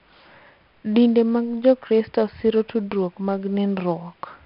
Dinde mag Jokristo siro tudruok mag nindruok .